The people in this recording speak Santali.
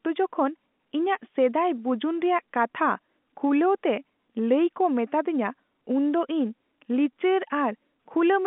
ᱡᱚᱠᱷᱚᱱ ᱤᱧᱟᱹᱜ ᱥᱮᱫᱟᱭ ᱵᱩᱡᱩᱱ ᱨᱮᱭᱟᱜ ᱠᱟᱛᱷᱟ ᱠᱷᱩᱞᱟᱹᱣ ᱛᱮ ᱞᱟᱹᱭ ᱠᱚ ᱢᱮᱛᱟ ᱫᱤᱧᱟ ᱩᱱᱫᱚ ᱤᱧ ᱞᱤᱪᱟᱹᱲ ᱟᱨ ᱠᱷᱩᱞᱟᱹᱼᱢᱮᱞᱟᱧ